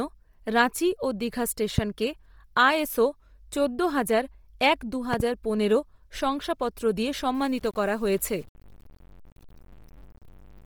রাঁচি ও দীঘা স্টেশনকে আএসও চোদ্দোহাজার এক দুহাজার পনেরো শংসাপত্র দিয়ে সম্মানিত করা হয়েছে।